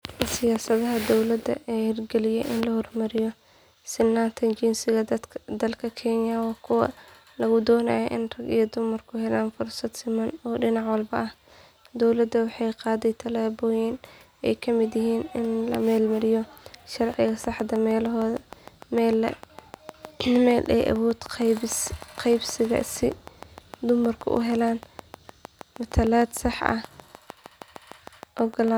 Siyaasadaha dowladda ee la hirgeliyay si loo hormariyo sinnaanta jinsiga dalka kenya waa kuwa lagu doonayo in ragga iyo dumarku helaan fursado siman oo dhinac walba ah. Dowladda waxay qaaday tallaabooyin ay ka mid yihiin in la meel mariyo sharciga saddex meelood meel ee awood qaybsiga si dumarku ugu helaan matalaad sax ah